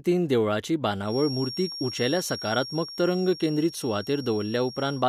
रितीन देवळाची बांदावळ मुर्तीक उंचेल्या सकारात्मक तरंग केंद्रीत सुवातेर दवरल्या उपरांत